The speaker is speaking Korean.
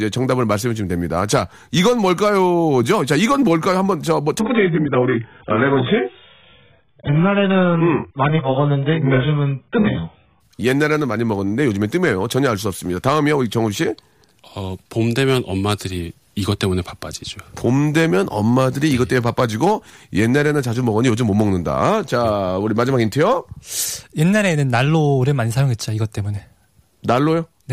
정답을 말씀해 주면 됩니다. 자, 이건 뭘까요?죠? 자, 이건 뭘까요? 한번, 저, 뭐, 첫 번째 힌트입니다. 우리, 아, 레건 씨. 옛날에는 음. 많이 먹었는데 네. 요즘은 뜸해요. 옛날에는 많이 먹었는데 요즘엔 뜸해요. 전혀 알 수 없습니다. 다음이요, 우리 정우 씨. 어, 봄 되면 엄마들이 이것 때문에 바빠지죠. 봄 되면 엄마들이 이것 네. 때문에 바빠지고 옛날에는 자주 먹었니 요즘 못 먹는다. 자, 네. 우리 마지막 힌트요. 옛날에는 난로 오래 많이 사용했죠. 이것 때문에. 난로요?